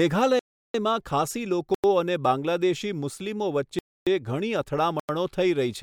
મેઘાલયમાં ખાસી લોકો અને બાંગ્લાદેશી મુસ્લિમો વચ્ચે ઘણી અથડામણો થઈ રહી